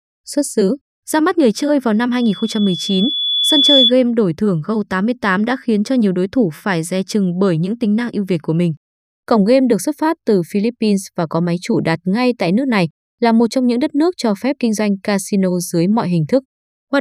xuất xứ. Ra mắt người chơi vào năm 2019, sân chơi game đổi thưởng Go 88 đã khiến cho nhiều đối thủ phải dè chừng bởi những tính năng ưu việt của mình. Cổng game được xuất phát từ Philippines và có máy chủ đặt ngay tại nước này, là một trong những đất nước cho phép kinh doanh casino dưới mọi hình thức. Hoạt